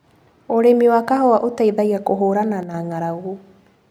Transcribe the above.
ũrimi wa kahũa ũteithagia kũhũrana na ngaragu.